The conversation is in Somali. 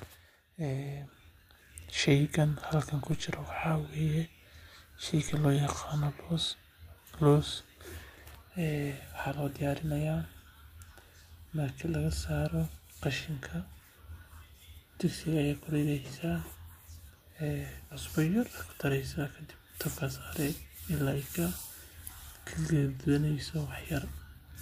Sheygan halkan kujiro waxaa waye sheyga loo yaqaano loos waxaa loo diyaarinaya marka laga reebo qashinka digsi ayaa saare ilaa aay kakareyso wax yar.